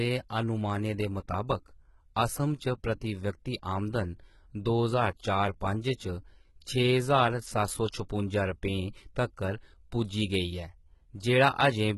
दे अनुमानें दे मताबक, असम च प्रति व्यक्ति आमदन दो ज्हार चार पंज च छे ज्हार सत्त सौ छपुंजा रपेंऽ तक्कर पुज्जी गेई ऐ, जेह्‌‌ड़ा अजें